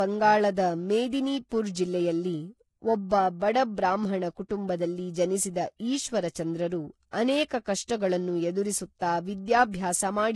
ಬಂಗಾಳದ ಮೇದಿನೀಪೂರ್ ಜಿಲ್ಲೆಯಲ್ಲಿ ಒಬ್ಬ ಬಡ ಬ್ರಾಹ್ಮಣ ಕುಟುಂಬದಲ್ಲಿ ಜನಿಸಿದ ಈಶ್ವರಚಂದ್ರರು ಅನೇಕ ಕಷ್ಟಗಳನ್ನು ಎದುರಿಸುತ್ತಾ ವಿದ್ಯಾಭ್ಯಾಸ